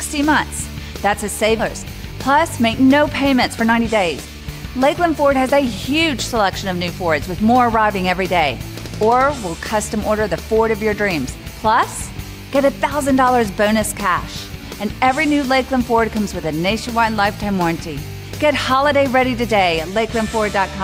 months. That's a savings Plus, make no payments for 90 days. Lakeland Ford has a huge selection of new Fords with more arriving every day. Or we'll custom order the Ford of your dreams. Plus, get $1,000 bonus cash. And every new Lakeland Ford comes with a nationwide lifetime warranty. Get holiday ready today at lakelandford.com.